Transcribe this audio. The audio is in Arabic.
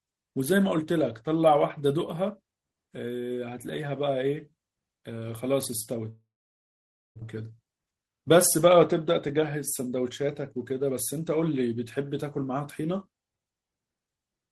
وزي ما قلت لك طلع واحده دقها آه، هتلاقيها بقى ايه آه، خلاص استوت كده بس بقى تبدأ تجهز سندوتشاتك وكده بس انت قول لي بتحب تاكل معاها طحينة